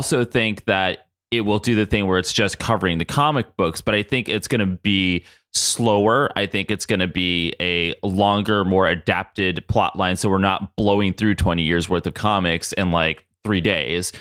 also think that it will do the thing where it's just covering the comic books, but I think it's going to be slower. I think it's going to be a longer, more adapted plot line. So we're not blowing through 20 years worth of comics in like three days.